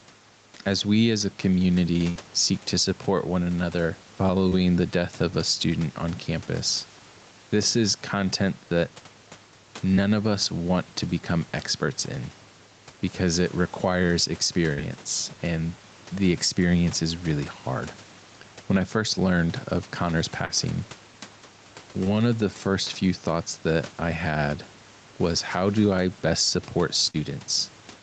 As we as a community seek to support one another following the death of a student on campus, this is content that none of us want to become experts in because it requires experience, and the experience is really hard. When I first learned of Connor's passing, one of the first few thoughts that I had was how do I best support students